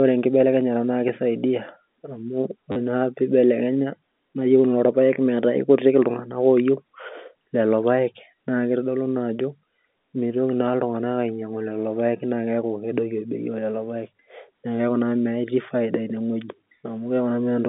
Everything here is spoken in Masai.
ore enkibelekenyata na kisaidia amu ore naa pibelekenya enayieunoto orpaek metaa aikutik iltung'anak oyieu lelo paek, naa kitodolu naajo mitoki iltung'anak ainyang'u lelo paek na keeku kedoyio bei olelo paek. Na keeku naa metii faida inewoji. Amu keeku naa meeta